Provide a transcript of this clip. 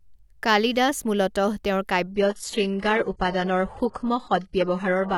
কালিদাস মূলতঃ তেওঁৰ কাব্যত শ্ৰীঙ্গাৰ উপাদানৰ সূক্ষ্ম সদ্ব্যৱহাৰৰ